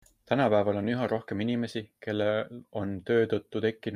Tänapäeval on üha rohkem inimesi, kellel on töö tõttu tekkinud